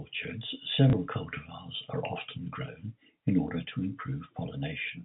orchards, several cultivars are often grown in order to improve pollination.